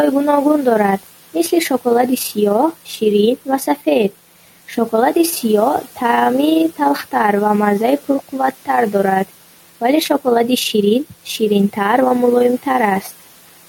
гуногун дорад, мисли шоколади сиёҳ, ширин ва сафед. Шоколади сиёҳ таъми талхтар ва маззаи пурқувваттар дорад, вале шоколади ширин ширинтар ва мулоимтар аст.